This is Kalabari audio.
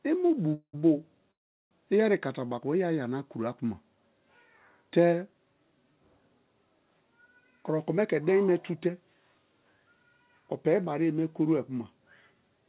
i mu bu bo i̠yeri̠ ikata baku̠ i aya na kura kuma te o okome ke̠ deinma i̠ tu̠ te̠ o pei ba ye̠ me korue kuma.